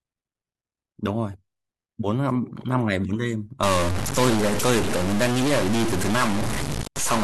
Đúng rồi. bốn năm, năm ngày 4 đêm. Ờ, tôi đấy, tôi tưởng đang nghĩ là phải đi từ thứ năm ấy. Xong